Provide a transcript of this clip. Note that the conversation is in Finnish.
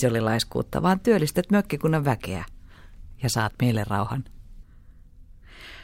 se ole laiskuutta, vaan työllistät mökkikunnan väkeä ja saat mielen rauhan.